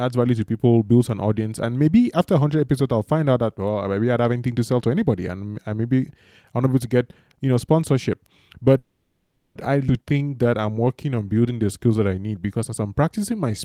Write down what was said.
adds value to people builds an audience and maybe after 100 episodes i'll find out that well oh, maybe i don't have anything to sell to anybody and i maybe i'm able to get you know sponsorship but i to think that i'm working on building the skills that i need because as i'm practicing my